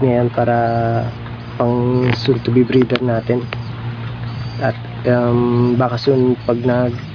niya yan para pang soon to be breeder natin at um, baka soon pag nag